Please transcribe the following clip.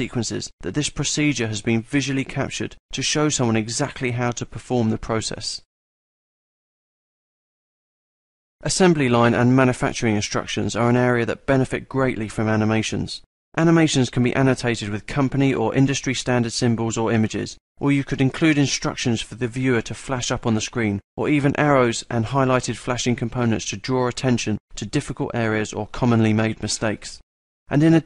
sequences that this procedure has been visually captured to show someone exactly how to perform the process. Assembly line and manufacturing instructions are an area that benefit greatly from animations. Animations can be annotated with company or industry standard symbols or images, or you could include instructions for the viewer to flash up on the screen, or even arrows and highlighted flashing components to draw attention to difficult areas or commonly made mistakes. And in